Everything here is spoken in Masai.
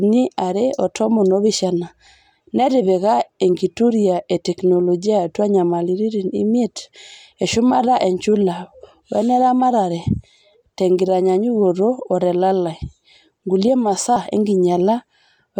are o tomon opishana netipika enkituria e teknoloji atua nyamalitin imiet e shumata enchula weneramatare tenkitanyanyukoto o telalai, ngulia masaa enkinyala